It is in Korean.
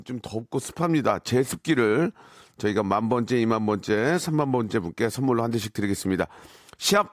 좀 덥고 습합니다. 제 습기를 저희가 만 번째, 이만 번째, 삼만 번째 분께 선물로 한 대씩 드리겠습니다. 시합